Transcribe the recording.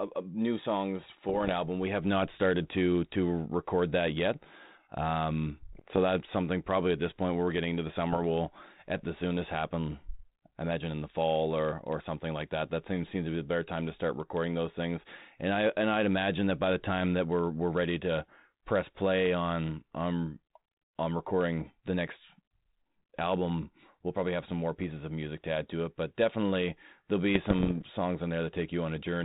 new songs for an album. We have not started to to record that yet. Um, so that's something probably at this point where we're getting into the summer will at the soonest happen. I imagine in the fall or or something like that. That seems seems to be the better time to start recording those things. And I and I'd imagine that by the time that we're we're ready to press play on on on recording the next album, we'll probably have some more pieces of music to add to it. But definitely there'll be some songs on there that take you on a journey.